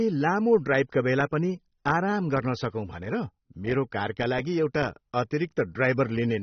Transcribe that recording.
लामो ड्राइभका बेला पनि आराम गर्न सकौँ भनेर मेरो कारका लागि एउटा अतिरिक्त ड्राइभर लिने